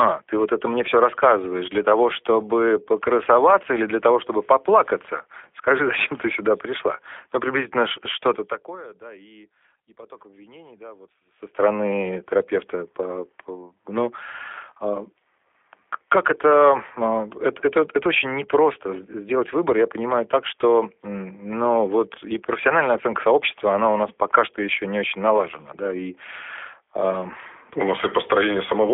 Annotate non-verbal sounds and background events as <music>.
Ага, ты вот это мне все рассказываешь для того, чтобы покрасоваться или для того, чтобы поплакаться. Скажи, <laughs> зачем ты сюда пришла? Ну, приблизительно что-то такое, да, и, и поток обвинений, да, вот со стороны терапевта. По, по, ну, а, как это, а, это, это, это очень непросто сделать выбор. Я понимаю так, что, ну, вот и профессиональная оценка сообщества, она у нас пока что еще не очень налажена, да, и а, у нас и построение самого-то